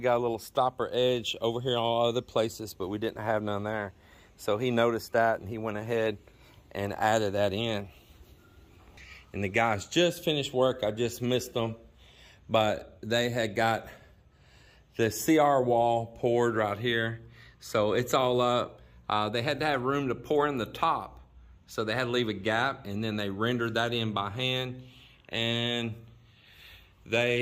got a little stopper edge over here on other places, but we didn't have none there. So he noticed that and he went ahead and added that in. And the guys just finished work. I just missed them but they had got the CR wall poured right here. So it's all up. Uh, they had to have room to pour in the top. So they had to leave a gap and then they rendered that in by hand. And they